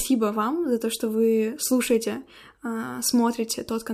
Спасибо вам за то, что вы слушаете, а, смотрите тот контент,